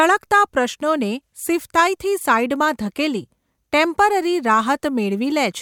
સળગતા પ્રશ્નોને સિફતાઈથી સાઈડમાં ધકેલી, ટેમ્પરરી રાહત મેળવી લે